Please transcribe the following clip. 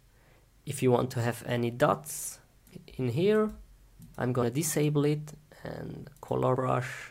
If you want to have any dots, in here. I'm gonna disable it and color brush.